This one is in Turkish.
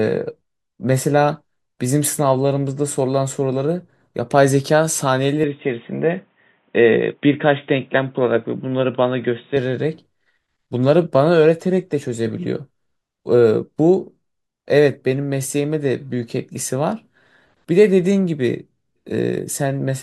Ee, mesela bizim sınavlarımızda sorulan soruları yapay zeka saniyeler içerisinde e, birkaç denklem kurarak ve bunları bana göstererek, bunları bana öğreterek de çözebiliyor. Ee, bu evet benim mesleğime de büyük etkisi var. Bir de dediğin gibi e, sen